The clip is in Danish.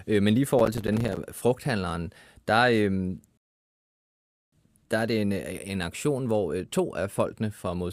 Øh, men lige i forhold til den her frugthandleren, der, øh, der er det en, en aktion, hvor øh, to af folkene fra,